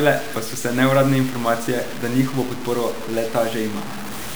pa so se neuradne informacije, da njihovo podporo le ta že ima.